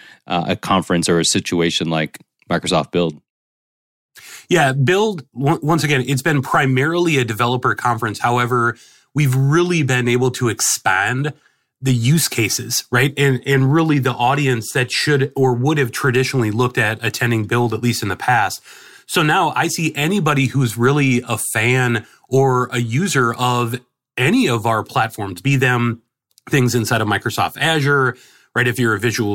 uh, a conference or a situation like Microsoft Build. Yeah, Build, once again, it's been primarily a developer conference. However, we've really been able to expand the use cases, right? And and really the audience that should or would have traditionally looked at attending build at least in the past. So now I see anybody who's really a fan or a user of any of our platforms, be them things inside of Microsoft Azure, right? If you're a Visual